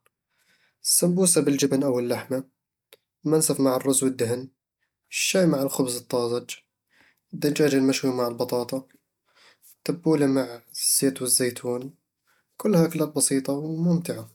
السمبوسة بالجبن أو اللحمة المنسف مع الرز والدهن الشاي مع الخبز الطازج الدجاج المشوي مع البطاطا التبولة مع الزيت والزيتون كلها أكلات بسيطة وممتعة